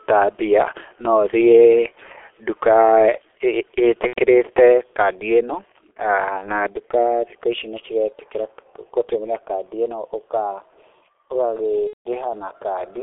mbia. No ũthiĩ nduka ĩtĩkĩrĩte kandi ĩno, na nduka thikũ ĩci nĩ ciretĩkĩra gũtũmĩra kandi ĩno ũgakĩrĩha na kandi.